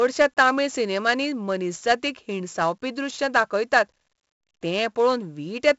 चडश्या तामीळ सिनेमांनी मनीसजातीक हिणसावपी दृश्यां दाखयतात तें पळोवन वीट येता